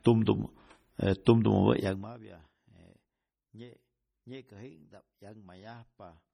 tum tum e tumtumäpä' 'yanhmapya, je nye nye'käji'nhta'p 'yanhmayajpa